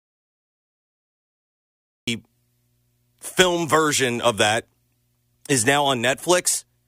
the film version of that, is now on Netflix.